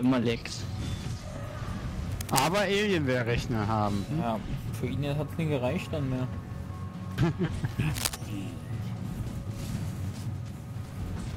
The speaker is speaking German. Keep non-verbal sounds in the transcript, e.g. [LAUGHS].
immer Lecks. Aber Alien wäre Rechner haben. Hm? Ja, für ihn hat es nicht gereicht dann mehr. [LAUGHS]